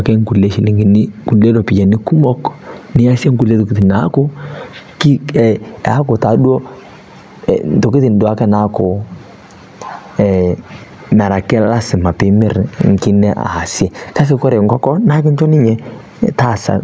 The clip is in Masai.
nkulie shilingini kulie ropiyiani kumok niyasie nkulie tokiting neeku eaku taaduo ntokiting duake naaku merake lazima piimirr enkine aasie. Ore enkoko naa kincho ninye taasa